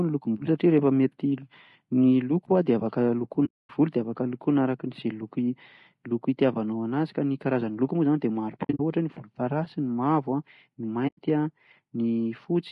ny lokom-bolo satria rehefa mety ny loko a de afaka lokoina volo de afaka lokoina arakan'izay loko i- loko itiavanao anazy, ka ny karazan'ny loko moa zany de marobe ohatra hoe ny volomparasy, ny mavo a, ny mainty a, ny fotsy,